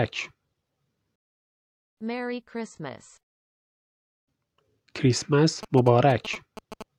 Merry Christmas. Christmas mubarak.